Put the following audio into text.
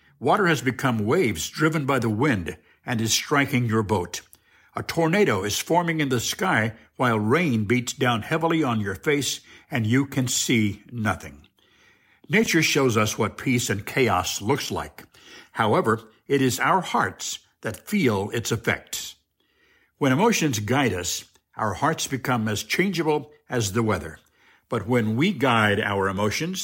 Water has become waves driven by the wind and is striking your boat. A tornado is forming in the sky while rain beats down heavily on your face and you can see nothing. Nature shows us what peace and chaos looks like. However, it is our hearts that feel its effects. When emotions guide us, our hearts become as changeable as the weather. But when we guide our emotions,